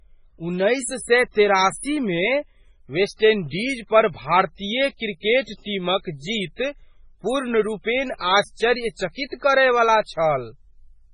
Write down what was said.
उन्नैस सए तेरासीमे वेस्ट इंडीज़ पर भारतीय क्रिकेट टीमक जीत पूर्णरूपेण आश्चर्यचकित करयवला छल!